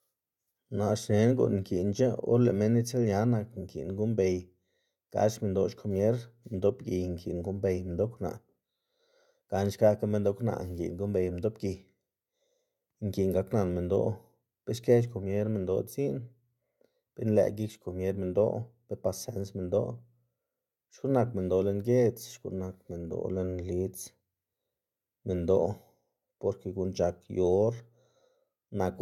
Naꞌ xnená guꞌn nkiꞌnc̲h̲a or lëꞌ minn itsiꞌlña nak, nkiꞌn guꞌnnbeygax minndoꞌ xkomier, minndoꞌ pgiy nkiꞌn guꞌnnbey minndoꞌ kwnaꞌ gana xkakga minndoꞌ kwnaꞌ nkiꞌn guꞌnnbey minndoꞌ pgiy. Nkiꞌn gaknan minndoꞌ be xkë xkomier minndoꞌ dziꞌn, be nlëꞌ gik xkomier minndoꞌ, be pasens minndoꞌ, xkuꞌn nak minndoꞌ lën giedz, xkuꞌn nak minndoꞌ lën lidz minndoꞌ. Poke guꞌn c̲h̲ak yu or nak